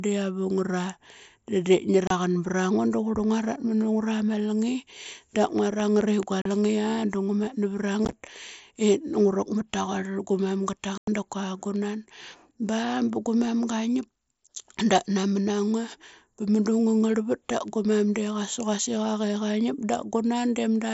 dia ma vungra de raqn brangua duqrla nguarat mnlungra malngi da nguarangt ingua lngia. Tngrqmat taqurl gumam gtaqn. Ba bungamam qainip da namnangua ba mdu ngua ngarvat da gumam de quasiqaqa inaqasa qa niap da gunan de mda